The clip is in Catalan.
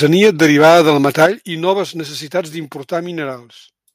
d'artesania derivada del metall i noves necessitats d'importar minerals.